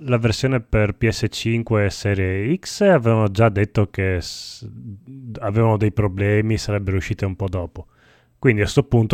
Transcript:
la, versione per PS5 e Serie X avevano già detto che s- avevano dei problemi, sarebbero uscite un po' dopo. Quindi a questo punto,